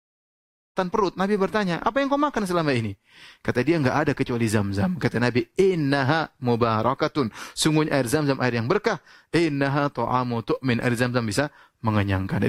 tanda gemuk, lipatan perut. Nabi bertanya, apa yang kau makan selama ini? Kata dia nggak ada kecuali zam-zam. Kata Nabi, innaha mubarakatun. Sungguhnya air zam-zam air yang berkah. Innaha ta'amu tu'min. Air zam-zam bisa mengenyangkan.